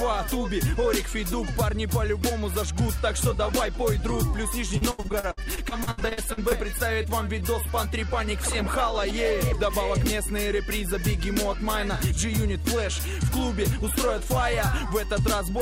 Туби, Орик, Федук Парни по-любому зажгут, так что давай пой, друг Плюс Нижний Новгород Команда СНБ представит вам видос пантрипа паник всем хала, е Добавок местные реприза, бегемот майна G-Unit Flash в клубе устроят флая В этот раз